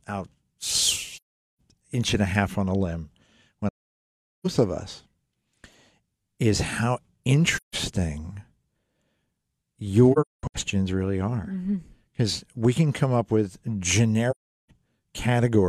out inch and a half on a limb when both of us is how interesting your questions really are. Because mm-hmm. we can come up with generic categories.